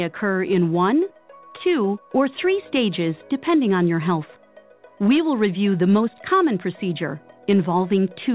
occur in one, two, or three stages depending on your health we will review the most common procedure involving two